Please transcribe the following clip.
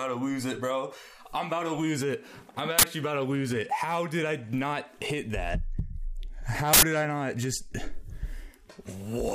to lose it, bro. I'm about to lose it. I'm actually about to lose it. How did I not hit that? How did I not just.